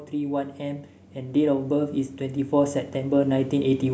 three one M and date of birth is twenty four September nineteen eighty